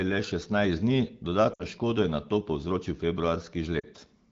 le šestnajst dni, dodatno škodo je nato povzročil februarski žled.